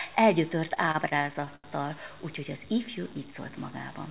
elgyötört ábrázattal, úgyhogy az ifjú így szólt magában.